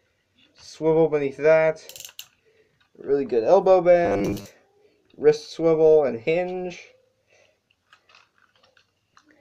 swivel beneath that, really good elbow bend, wrist swivel and hinge,